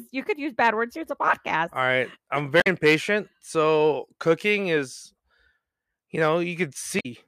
you could use bad words here. It's a podcast. All right. I'm very impatient. So cooking is you know, you could see